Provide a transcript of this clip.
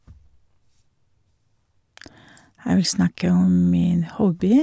Jeg vil snakke om min hobby.